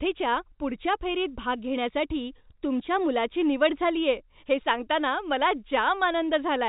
स्पर्धेच्या पुढच्या फेरीत भाग घेण्यासाठी तुमच्या मुलाची निवड झालीये हे सांगताना मला जाम आनंद झालाय.